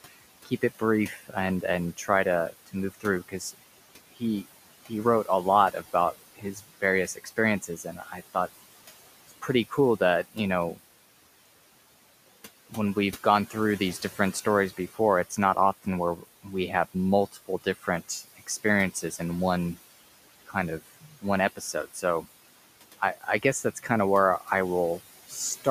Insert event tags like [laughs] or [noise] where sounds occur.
[laughs] keep it brief, and and try to to move through because he he wrote a lot about his various experiences, and I thought it's pretty cool that you know uh, when we've gone through these different stories before, it's not often where we have multiple different experiences in one kind of one episode. So I, I guess that's kind of where I will start